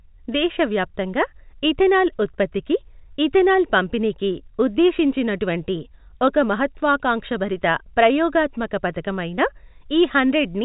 దేశవ్యాప్తంగా ఇథెనాల్ ఉత్పత్తికి, ఇథెనాల్ పంపిణీకి ఉద్దేశించినటువంటి ఒక మహత్వాకాంక్షభరిత ప్రయోగాత్మక పథకం అయిన ఇ హండ్రెడ్